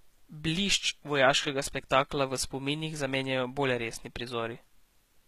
Blišč vojaškega spektakla v spominih zamenjajo bolj resni prizori.